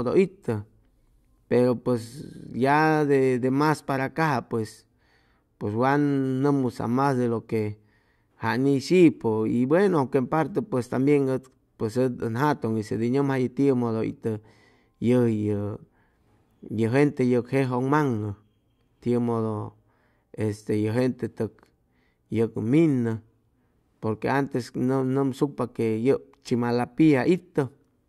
itʉ pero pues ya de de mas para caja pues pues wan nʉmmusam mas de lo que jan ishipʉ y buenu aunque en parte pues tambien ʉd ʉd ʉn jatʉŋ hʉy nʉmjayʉ tiʉmʉdʉ itʉ yʉ yʉ yʉ gente yʉg jejʉŋmaŋʉ tiʉmʉdʉ este yʉ gente tʉg yʉg minʉ porque antes nʉmsucpa que que yʉp chimalapilla itʉ